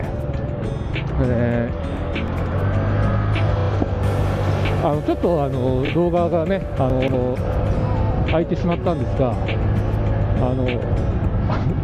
あのちょっとあの動画がねあの空いてしまったんですがあの